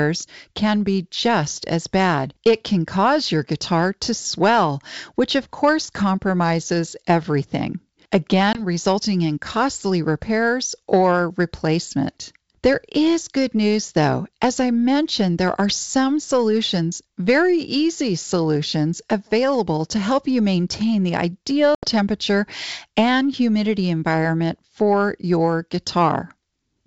can be just as bad. It can cause your guitar to swell, which of course compromises everything, again, resulting in costly repairs or replacement. There is good news, though. As I mentioned, there are some solutions, very easy solutions, available to help you maintain the ideal temperature and humidity environment for your guitar.